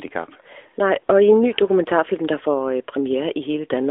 handicap. Nej, og i en ny dokumentarfilm, der får øh, premiere i hele Danmark